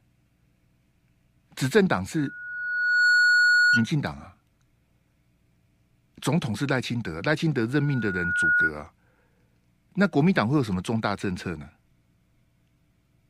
执政党是民进党啊，总统是赖清德，赖清德任命的人阻隔啊。那国民党会有什么重大政策呢？